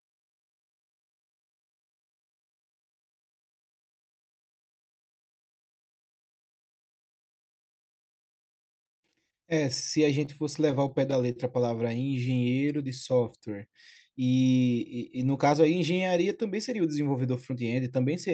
É, se a gente fosse levar ao pé da letra a palavra engenheiro de software, e, e, e no caso aí, engenharia também seria o desenvolvedor front-end, também seria